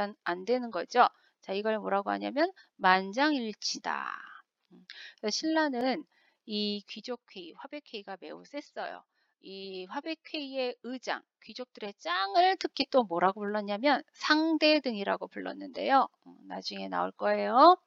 안 되는 거죠. 자, 이걸 뭐라고 하냐면 만장일치다. 음, 신라는 이 귀족회의, 화백회의가 매우 셌어요. 이 화백회의의 의장, 귀족들의 짱을 특히 또 뭐라고 불렀냐면 상대 등이라고 불렀는데요. 음, 나중에 나올 거예요.